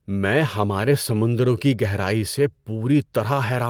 میں ہمارے سمندروں کی گہرائی سے پوری طرح حیران